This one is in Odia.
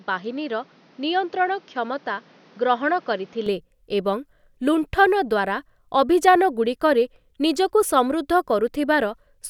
ବାହିନୀର ନିୟନ୍ତ୍ରଣ କ୍ଷମତା ଗ୍ରହଣ କରିଥିଲେ ଏବଂ ଲୁଣ୍ଠନ ଦ୍ଵାରା ଅଭିଯାନଗୁଡ଼ିକରେ ନିଜକୁ ସମୃଦ୍ଧ କରୁଥିବାର